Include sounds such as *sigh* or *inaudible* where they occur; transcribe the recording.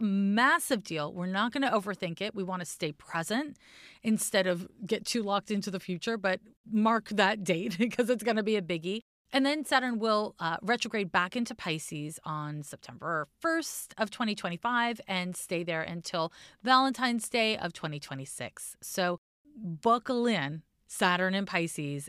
massive deal. We're not going to overthink it. We want to stay present instead of get too locked into the future, but mark that *laughs* date because it's going to be a biggie. And then Saturn will uh, retrograde back into Pisces on September 1st of 2025 and stay there until Valentine's Day of 2026. So buckle in. Saturn in Pisces